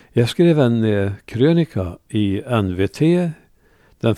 Jag skrev en eh, krönika i NVT den